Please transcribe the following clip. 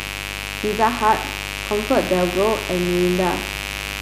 Pizza Hut ComfortDelGro and Mirinda